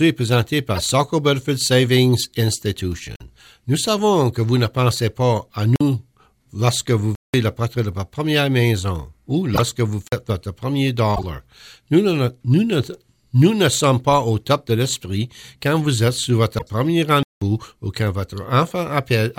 est présenté par soccer Bedford Savings Institution. Nous savons que vous ne pensez pas à nous lorsque vous ouvrez la porte de votre première maison ou lorsque vous faites votre premier dollar. Nous ne, nous nous ne sommes pas au top de l'esprit quand vous êtes sur votre premier rendez-vous ou quand votre enfant appelle à